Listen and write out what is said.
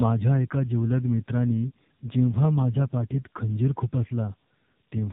माझ्या एका जिवलग मित्रानी जेव्हा माझ्या पाठीत खंजीर खुपसला तेव्हा